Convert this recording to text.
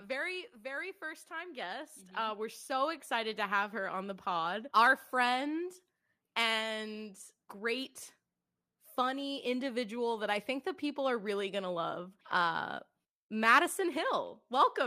very, very first time guest. Mm-hmm. Uh, we're so excited to have her on the pod. Our friend and great, funny individual that I think the people are really going to love. Uh, Madison Hill. Welcome,